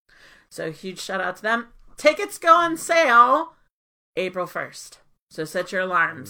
So huge shout out to them. Tickets go on sale April first. So set your alarms.